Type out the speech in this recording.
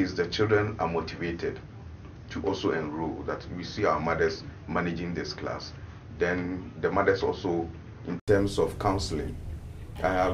case, the children are motivated to also enroll, that we see our mothers managing this class. Then the mothers also, in terms of counseling, I have